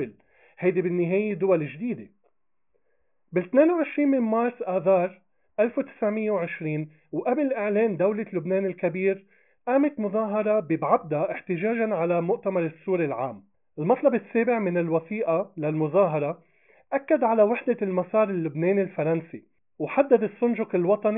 هيدي بالنهاية دول جديدة بال 22 من مارس آذار 1920 وقبل إعلان دولة لبنان الكبير قامت مظاهرة ببعبدة احتجاجا على مؤتمر السوري العام المطلب السابع من الوثيقة للمظاهرة أكد على وحدة المسار اللبناني الفرنسي وحدد السنجق الوطني